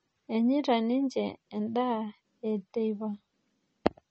Enyeita ninje endaa e teipa.